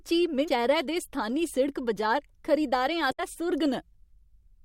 ची मिन्ह शैह्रै दे स्थानी सिड़क बजार खरीदारें आस्तै सुर्ग न।